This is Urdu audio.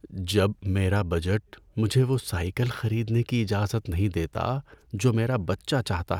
جب میرا بجٹ مجھے وہ سائیکل خریدنے کی اجازت نہیں دیتا جو میرا بچہ چاہتا